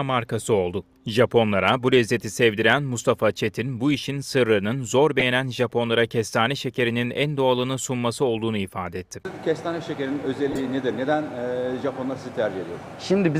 markası oldu. Japonlara bu lezzeti sevdiren Mustafa Çetin, bu işin sırrının zor beğenen Japonlara kestane şekerinin en doğalını sunması olduğunu ifade etti. Kestane şekerinin özelliği nedir? Neden e, Japonlar sizi tercih ediyor? Şimdi